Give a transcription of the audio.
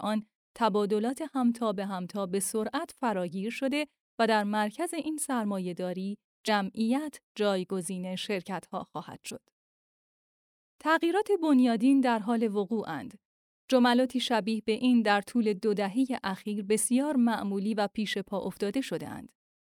آن تبادلات همتا به همتا به سرعت فراگیر شده و در مرکز این سرمایهداری جمعیت جایگزین ها خواهد شد. تغییرات بنیادین در حال اند. جملاتی شبیه به این در طول دو دهه اخیر بسیار معمولی و پیش پا افتاده اند.